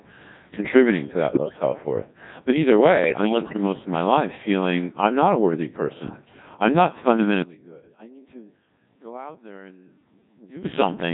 contributing to that low self worth. But either way, I went through most of my life feeling I'm not a worthy person. I'm not fundamentally good. I need to go out there and do something